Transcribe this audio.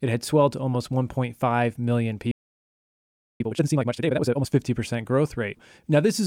it had swelled to almost 1.5 million people, which doesn't seem like much today, but that was a almost 50% growth rate. Now, this is